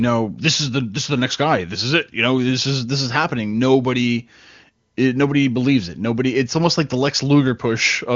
know, this is the this is the next guy. This is it. You know, this is this is happening. Nobody it, nobody believes it. Nobody. It's almost like the Lex Luger push of